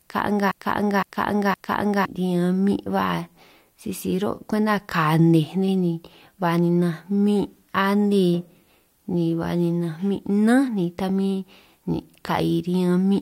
riñan mmin' ba sisi ro' kwenta kanej min ni, ba ninanj mmin' ane ni ba ninanj mmin' nán ni ta min nin' ka'i riñan mmin'